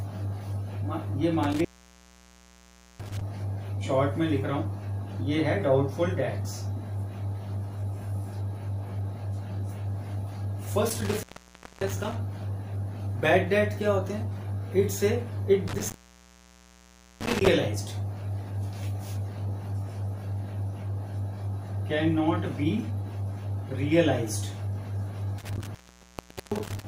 है ये मान शॉर्ट में लिख रहा हूं ये है doubtful debts first bad debt क्या होते हैं it's a it realised can not be realised